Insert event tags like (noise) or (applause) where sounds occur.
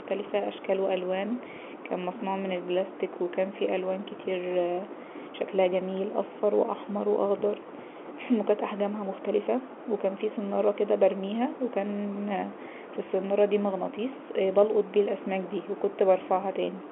مختلفة اشكال والوان كان مصنوع من البلاستيك وكان في الوان كتير شكلها جميل اصفر واحمر واخضر (noise) وكانت احجامها مختلفة وكان فيه سنارة كده برميها وكان في السنارة دي مغناطيس بلقط بيه الاسماك دي وكنت برفعها تاني